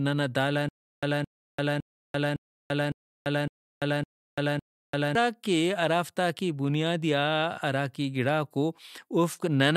ننا دالان گڑاک کہ ہرافتا کہ بنیادیئا ہراکہ گڑاکو اوفک ننا